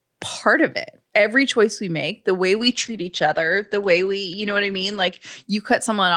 part of it every choice we make the way we treat each other the way we you know what i mean like you cut someone